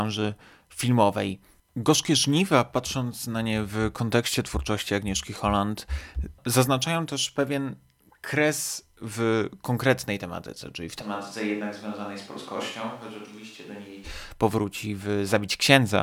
branży filmowej. Gorzkie żniwa, patrząc na nie w kontekście twórczości Agnieszki Holland, zaznaczają też pewien kres w konkretnej tematyce, czyli w tematyce jednak związanej z polskością, choć oczywiście do niej powróci w Zabić Księdza,